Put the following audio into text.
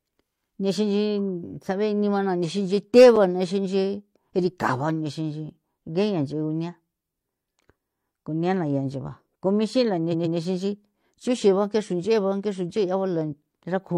nixinchi sabe ni guajna nixinchi the'e ba nixinchi ndikjao'a nixinchi guea nchi gunia ko niala ncha nche ba ko mixila nexinchi chuxigua ke xrui nch'e ba ke xrui nche'ia guala rakjua